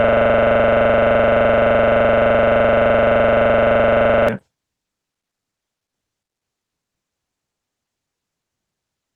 é.